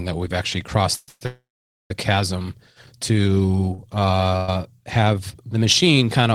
that we've actually crossed the chasm to uh, have the machine kind